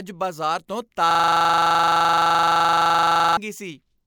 ਅੱਜ ਬਾਜ਼ਾਰ ਤੋਂ ਤਾਜ਼ੇ ਚੰਗੀ ਹੈ